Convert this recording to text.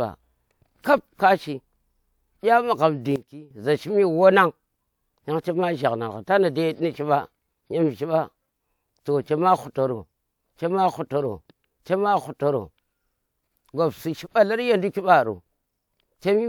ɓa, kap kashi ɗa magham ding ki za shimi wana yang chema gjang na ga tana dai ni shi ɓa, yang to chema khutaro, chama hutoro, chema hutoro, chema hutoro gopsi shi ɓalar ya nduki ɓaro cem shi